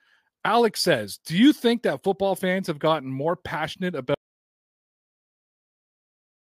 Alex says, Do you think that football fans have gotten more passionate about